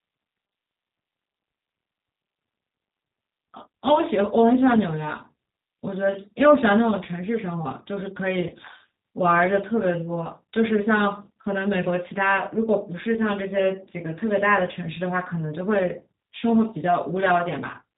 哦，我喜我很喜欢纽约啊，我觉得因为我喜欢那种城市生活，就是可以玩儿的特别多。就是像可能美国其他，如果不是像这些几个特别大的城市的话，可能就会生活比较无聊一点吧。